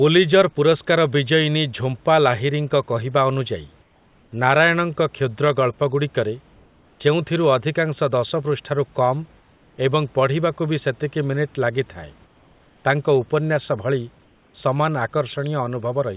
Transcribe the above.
Pulitzer ପୁରସ୍କାର ବିଜୟିନୀ ଝୁମ୍ପା ଲାହିରୀଙ୍କ କହିବା ଅନୁଯାୟୀ, ନାରାୟଣଙ୍କ କ୍ଷୁଦ୍ର ଗଳ୍ପଗୁଡ଼ିକରେ, ଯେଉଁଥିରୁ ଅଧିକାଂଶ ଦଶ ପୃଷ୍ଠାରୁ କମ୍ ଏବଂ ପଢ଼ିବାକୁ ବି ସେତିକି ମିନିଟ୍ ଲାଗିଥାଏ, ତାଙ୍କ ଉପନ୍ୟାସ ଭଳି ସମାନ ଆକର୍ଷଣୀୟ ଅନୁଭବ